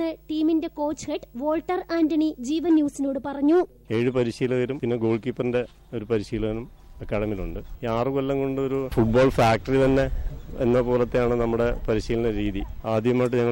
ടീമിന്റെ coach head Walter Antony Jeevan ന്യൂസിനോട് പറഞ്ഞു ഏഴ് പരിശീലകരും പിന്നെ ഗോൾ കീപ്പറിന്റെ ഒരു പരിശീലനം അക്കാഡമിയിലുണ്ട് ഈ ആറു കൊല്ലം കൊണ്ട് ഒരു ഫുട്ബോൾ ഫാക്ടറി തന്നെ എന്ന പോലത്തെയാണ് നമ്മുടെ പരിശീലന രീതി ആദ്യമായിട്ട് ഞങ്ങൾ